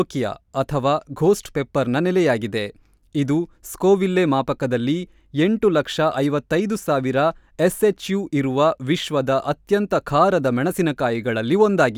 ಜೋಲೋಕಿಯಾ ಅಥವಾ ಘೋಸ್ಟ್ ಪೆಪ್ಪರ್‌ನ ನೆಲೆಯಾಗಿದೆ, ಇದು ಸ್ಕೋವಿಲ್ಲೆ ಮಾಪಕದಲ್ಲಿ ಎಂಟು ಲಕ್ಷ ಐವತ್ತ್ ಐದು ಸಾವಿರ ಎಸ್‌ಎಚ್‌ಯು ಇರುವ ವಿಶ್ವದ ಅತ್ಯಂತ ಖಾರದ ಮೆಣಸಿನಕಾಯಿಗಳಲ್ಲಿ ಒಂದಾಗಿದೆ.